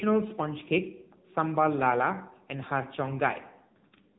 sponge cake Sambal Lala and Har Cheong Gai